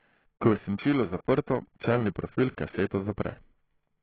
Ko je senčilo zaprto, čelni profil kaseto zapre.